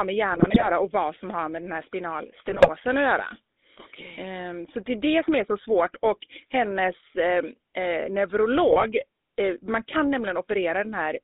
med hjärnan att göra och vad som har med den här spinal stenosen att göra. Okay. Ehm, så det är det som är så svårt och hennes ehm, eh, neurolog eh, man kan nämligen operera den här,